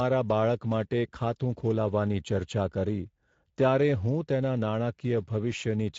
મારા બાળક માટે ખાતું ખોલવાની ચર્ચા કરી, ત્યારે હું તેના નાણાંકીય ભવિષ્યની